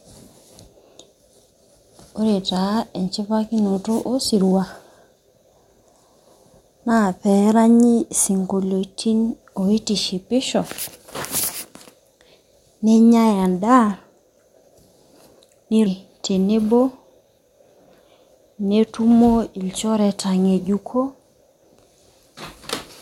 Ore taa echipakinoto osirua naa pee eranyi isikoliotin otishipisho nenyae endaa, nirori tenebo netumo ilchoreta ngejuko